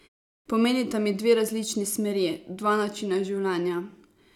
Pomenita mi dve različni smeri, dva načina življenja.